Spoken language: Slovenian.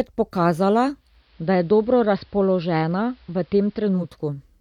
pokazala, da je dobro razpoložena v tem trenutku.